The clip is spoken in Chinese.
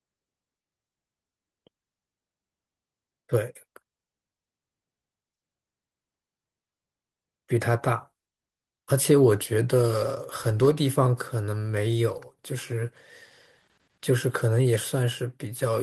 对，比它大，而且我觉得很多地方可能没有，就是就是可能也算是比较